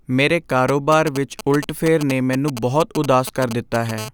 ਮੇਰੇ ਕਾਰੋਬਾਰ ਵਿੱਚ ਉਲਟਫੇਰ ਨੇ ਮੈਨੂੰ ਬਹੁਤ ਉਦਾਸ ਕਰ ਦਿੱਤਾ ਹੈ।